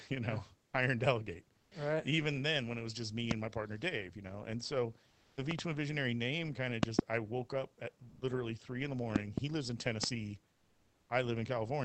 you know, hire and delegate. Right. Even then, when it was just me and my partner Dave, you know, and so the V Twin Visionary name kind of just, I woke up at literally three in the morning. He lives in Tennessee. I live in California.